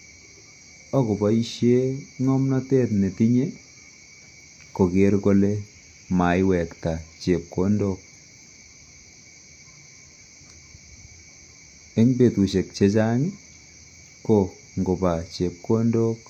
ak koboishen ngomnotet netinye kogeer kole maiwekta chepkondook, en betushek chechang ko ngoba chepkondook